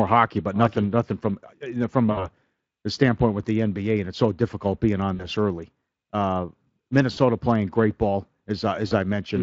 hockey, but nothing, hockey. nothing from you know, from the standpoint with the NBA, and it's so difficult being on this early. Uh, Minnesota playing great ball, as uh, as I mentioned.